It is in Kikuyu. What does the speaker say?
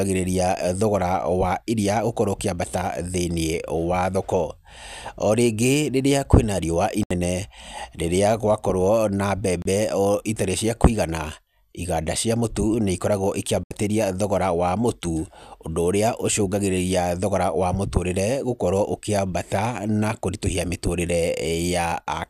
ũcũngagĩrĩria thogora wa iria ũkorwo ũkĩambata thĩiniĩ wa thoko. Orĩngĩ rĩrĩa kwĩna riũwa inene, rĩrĩa gwakorwo na mbembe oũ, itarĩ cia kwĩgana iganda cia mũtu nĩ ikoragwo ikĩambatĩria thogora wa mũtu, ũndũ ũrĩa ũcũngagĩrĩria thogora wa mũtũrĩre gũkorwo ũkĩambata na kũritũhia mĩtũrĩre ya